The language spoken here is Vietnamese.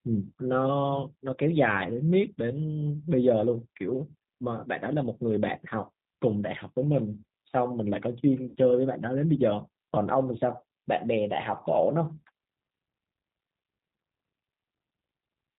Ừ, nó nó kéo dài đến miết đến bây giờ luôn kiểu mà bạn đó là một người bạn học cùng đại học với mình xong mình lại có duyên chơi với bạn đó đến bây giờ còn ông thì sao bạn bè đại học có ổn không